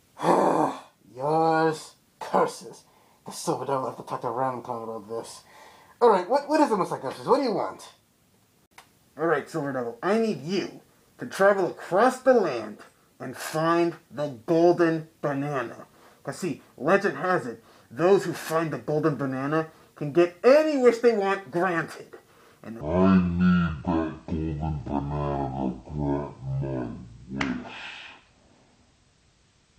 Yours. Curses. The silver devil has to talk to Clown about this. Alright, what, what is the Curses? What do you want? Alright, Silver Devil, I need you to travel across the land and find the golden banana. Because, see, legend has it, those who find the golden banana can get any wish they want granted. And I need that golden banana to grant my wish.